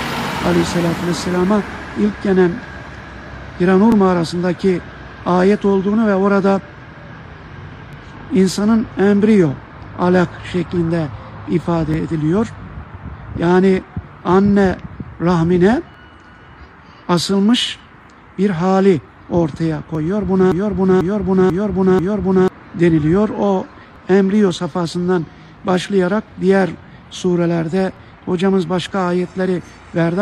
aleyhissalatü vesselama ilk gelen Hiranur mağarasındaki ayet olduğunu ve orada insanın embriyo alak şeklinde ifade ediliyor. Yani anne rahmine asılmış bir hali ortaya koyuyor. Buna deniliyor. O embriyo safhasından başlayarak diğer surelerde hocamız başka ayetleri verdi